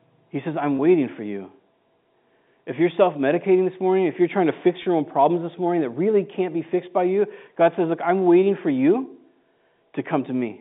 He says, I'm waiting for you. If you're self medicating this morning, if you're trying to fix your own problems this morning that really can't be fixed by you, God says, Look, I'm waiting for you to come to me.